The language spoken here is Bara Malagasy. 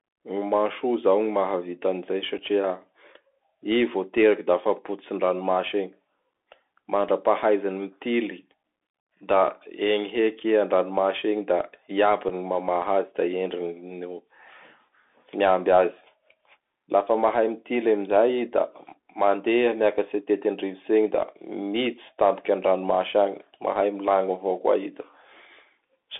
Gny Menchou izao ny mahavita an'izay satria i vao teraky da fa apototsy gny ranomasy egn. Mandrapahaizany mitily da egny heky i andranomasy egny da Iabany gn mamaha azy da i Endriny gn no miamby azy. Lafa mahay mitily amin zay i da mandeha miakatsy atety andrivotsy egny. Lafa mahay mitily amin'izay i da miditsy tampoky andranomasy agny, mahay milagno avao koa i da